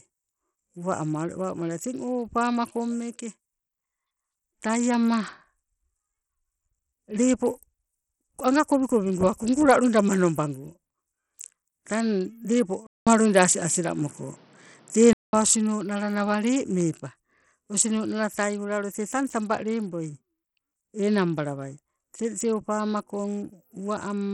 uwa ama ule wau maliai. Teng o pama kong meeke taiama lepo anga kowikowingoa kungula loida mannobago, tang lepo loma loida asi asilamoko tenawa osino nala nawa leemepa, osino nala taiula tang taba leboi enang balawai. Teng tee o pama kong uwa amma